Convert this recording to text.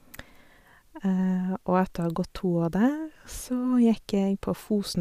Og etter å ha gått to år der så gikk jeg på Fosen